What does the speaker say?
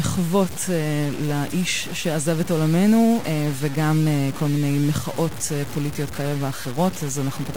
מחוות אה, לאיש שעזב את עולמנו, אה, וגם אה, כל מיני מחאות אה, פוליטיות כאלה ואחרות. אז אנחנו